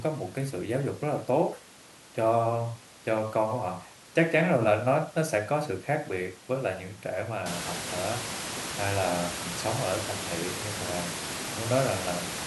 cấp một cái sự giáo dục rất là tốt cho cho con của họ chắc chắn rồi là nó nó sẽ có sự khác biệt với lại những trẻ mà học ở hay là sống ở thành thị nhưng mà muốn nói rằng là